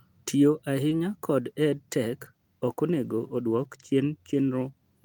tiyo ahinya kod EdTech ok onego oduok chien chenro